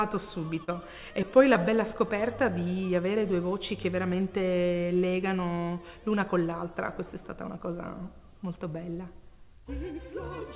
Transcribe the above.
subito e poi la bella scoperta di avere due voci che veramente legano l'una con l'altra, questa è stata una cosa molto bella.